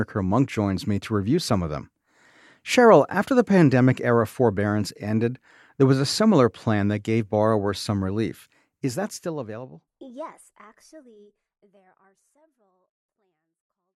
Winokur Munk joins me to review some of them. Cheryl, after the pandemic era forbearance ended, there was a similar plan that gave borrowers some relief. Is that still available? Yes, actually, there are several plans called